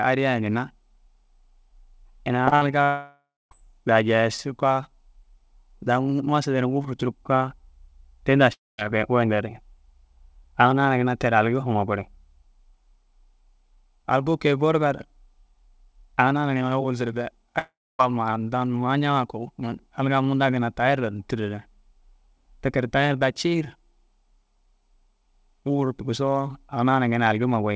ariya ye ginna ina algaa za jayašukaa daa m- masidi ere ŋûfur curukugaa te da ge- goyindi re aŋ naana ginna teru aligi huma gorigi. Aligi kêi gorga ru aŋ naana ôwel zur de babuma harandaa hunoo, añaa ŋa ko aliga munda ginna tayer daa dutur ere te ke ru tayer daa ciir ŋûfur tigisoo aŋ naana aligi huma